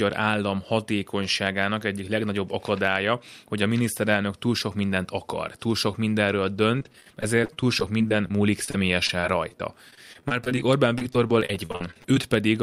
állam hatékonyságának egyik legnagyobb akadálya, hogy a miniszterelnök túl sok mindent akar, túl sok mindenről dönt, ezért túl sok minden múlik személyesen rajta. Márpedig Orbán Viktorból egy van, őt pedig